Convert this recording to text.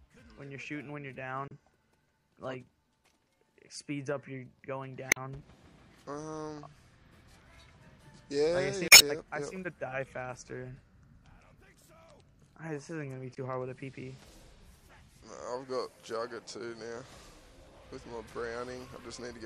when you're shooting when you're down, like speeds up your going down. Um. Yeah, like I seem, yeah, yeah, like I seem to die faster. I don't think so. this isn't gonna be too hard with a PP. I've got Jugger too now. With my Browning, I just need to